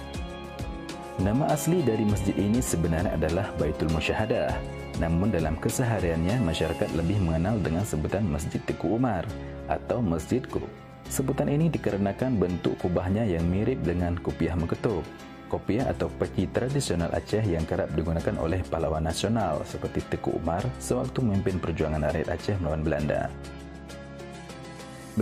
Nama asli dari masjid ini sebenarnya adalah Baitul Musyahadah. Namun dalam kesehariannya, masyarakat lebih mengenal dengan sebutan Masjid Teku Umar. atau Masjid Kupiah Sebutan ini dikarenakan bentuk kubahnya yang mirip dengan kupiah meketub. Kopiah atau peci tradisional Aceh yang kerap digunakan oleh pahlawan nasional seperti Teku Umar sewaktu memimpin perjuangan rakyat Aceh melawan Belanda.